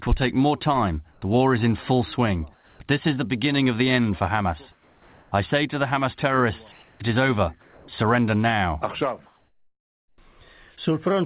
will take more time. The war is in full swing. But this is the beginning of the end for Hamas. I say to the Hamas terrorists, it is over. Surrender now. Sul fronte